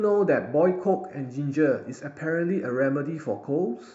know that boil coke and ginger is apparently a remedy for colds